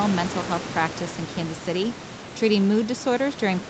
mental health practice in Kansas City, treating mood disorders during